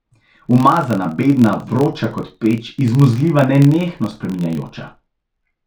Umazana, bedna, vroča, kot peč, izmuzljiva, nenehno spreminjajoča.